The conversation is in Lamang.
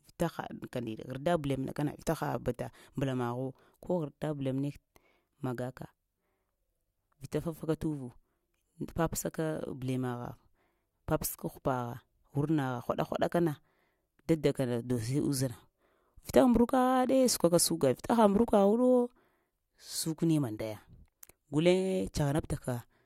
vita haɗka ndeɗe ghərda bəlem na kana vita ha bata mbəlama-ghu ko ghərda bəlem ne magaka vita fafaka tuvu papəsaka bəlemagha papəsaka hupagha, ghurnagha hwaɗa-hwaɗakana, dakana tose uzinha, vita mburuka ɗe səkwaka sugar vita ha mburuka ghwo sukeni mandaya guleŋe tsaghanab taka